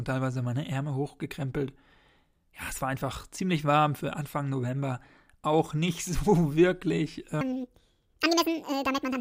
und teilweise meine Ärmel hochgekrempelt ja, es war einfach ziemlich warm für Anfang November. Auch nicht so wirklich ähm, angemessen. Äh, da merkt man